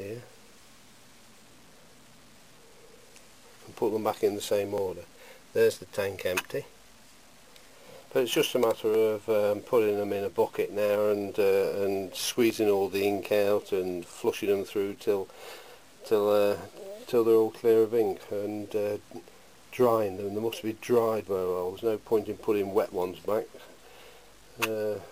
here and put them back in the same order there's the tank empty but it's just a matter of um, putting them in a bucket now and uh, and squeezing all the ink out and flushing them through till till uh, till they're all clear of ink and uh, drying them. They must be dried very well. There's no point in putting wet ones back, uh,